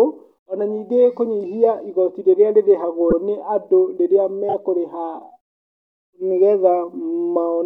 ona ningĩ kũnyihia igooti rĩrĩa rĩrĩhagwo nĩ andũ rĩrĩa mekũrĩha, nĩgetha mone